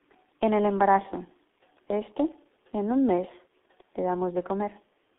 en el embarazo. este, en un mes , le damos de comer .